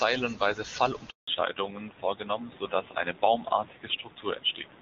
zeilenweise Fallunterscheidungen vorgenommen, so dass eine baumartige Struktur entsteht.